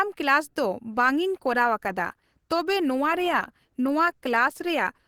class ᱫᱚ ᱵᱟᱝ ᱤᱧ ᱠᱚᱨᱟᱣ ᱟᱠᱟᱫᱟ ᱛᱚᱵᱮ ᱱᱚᱣᱟ ᱨᱮᱭᱟᱜ ᱱᱚᱣᱟ ᱠᱞᱟᱥ ᱨᱮᱭᱟᱜ